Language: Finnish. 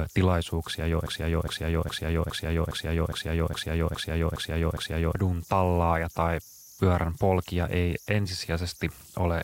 tilaisuuksia, joihin kadun tallaaja tai pyörän polkija ei ensisijaisesti ole